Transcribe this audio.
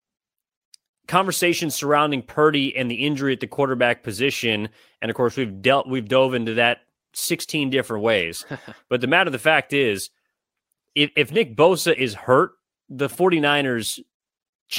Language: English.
conversation surrounding Purdy and the injury at the quarterback position, and of course we've dealt we've dove into that 16 different ways. but the matter of the fact is, if, if Nick Bosa is hurt, the 49ers